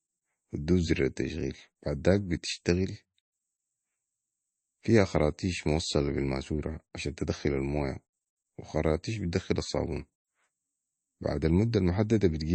وتدوس زرالتشغل بعداك بتشتغل فيها خراطيش موصلا بي الماسوره عشان تدخل المويه وخراطيش بدخل الصابون بعد المده الحددها بتقيف